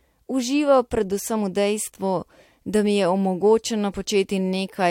Užival predvsem v dejstvu, da mi je omogočeno početi nekaj,